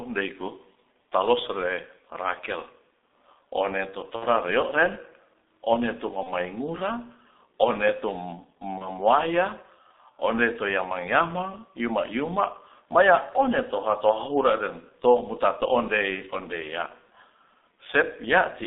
to'ondei tu rakel one totora'reo'ren one'tu mamaimura one'tu mamuaya one'tu yamang-yamang yu'ma-yu'ma maya one'to toha-toha hureren tom mutate ondei- ya' sep ya'ti'i